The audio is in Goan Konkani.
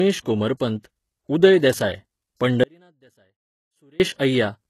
रमेश कोमरपंत, उदय देसाय, पंढरीनाथ सुरेश अय्या,